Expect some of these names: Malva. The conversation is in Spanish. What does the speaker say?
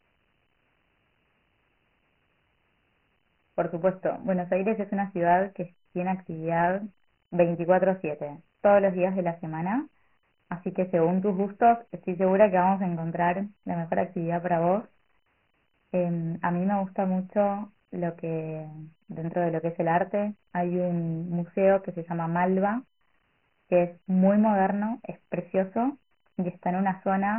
Por supuesto, Buenos Aires es una ciudad que tiene actividad 24/7, todos los días de la semana, así que según tus gustos, estoy segura que vamos a encontrar la mejor actividad para vos. Em, a mí me gusta mucho lo que, dentro de lo que es el arte, hay un museo que se llama Malva, que es muy moderno, es precioso y está en una zona